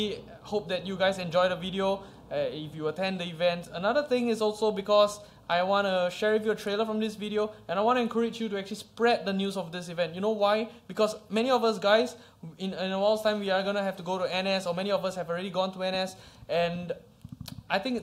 hope that you guys enjoy the video uh, if you attend the event. Another thing is also because I want to share with you a trailer from this video and I want to encourage you to actually spread the news of this event. You know why? Because many of us guys, in, in a while's time, we are going to have to go to NS or many of us have already gone to NS and I think